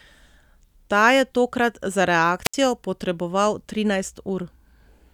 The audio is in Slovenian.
Ta je tokrat za reakcijo potreboval trinajst ur.